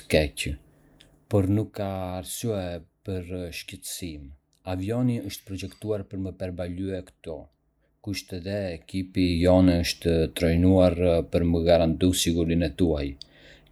keq, por nuk ka arsye për shqetësim. Avioni është projektuar për me përballue këto kushte edhe ekipi ynë është trajnuar për me garantu sigurinë tuaj.